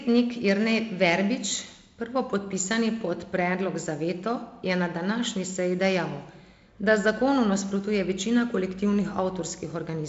Jernej Verbič, prvopodpisani pod predlog za veto, je na današnji seji dejal, da zakonu nasprotuje večina kolektivnih avtorskih